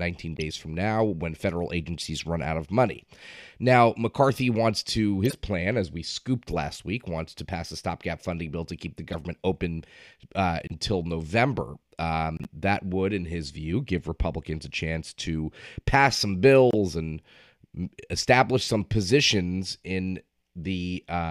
19 days from now when federal agencies run out of money. Now, McCarthy wants to, his plan, as we scooped last week, wants to pass a stopgap funding bill to keep the government open uh, until November. Um, that would, in his view, give Republicans a chance to pass some bills and mm, establish some positions in the.